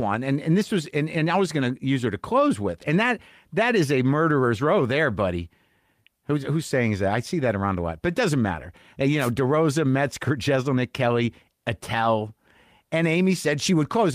on." And and this was and, and I was going to use her to close with, and that that is a murderer's row there, buddy. Who's, who's saying is that? I see that around a lot, but it doesn't matter. And, you know, DeRosa, Metzger, Jeselnik, Kelly, Attell, and Amy said she would close.